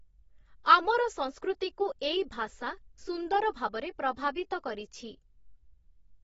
ଆମର ସଂସ୍କୃତିକୁ ଏଇ ଭାଷା ସୁନ୍ଦର ଭାବରେ ପ୍ରଭାବିତ କରିଛି ।